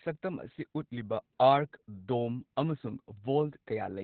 ꯁꯛꯇꯝ ꯑꯁꯤ ꯎꯠꯂꯤꯕ ꯑꯥꯔꯛ, ꯗꯣꯝ ꯑꯃꯁꯨꯡ ꯚꯣꯜꯠ ꯀꯌꯥ